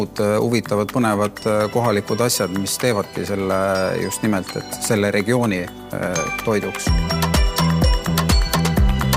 äh, huvitavad, põnevad äh, kohalikud asjad, mis teevadki selle just nimelt, et selle regiooni äh, toiduks